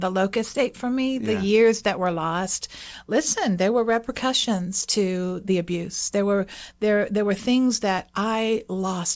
the locust ate from me, the yeah. years that were lost. Listen, there were repercussions to the abuse. There were there there were things that I lost